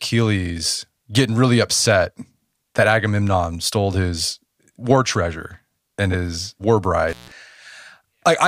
Achilles getting really upset that Agamemnon stole his war treasure and his war bride, I, I,